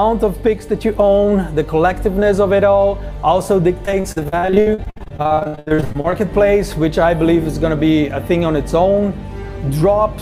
of PIX that you own, the collectiveness of it all also dictates the value. Um, there's the marketplace, which I believe is going to be a thing on its own. Drops,